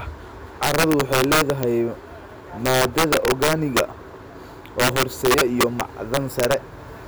ah, carradu waxay leedahay maadada organic-ga ah oo hooseeya iyo macdan sare.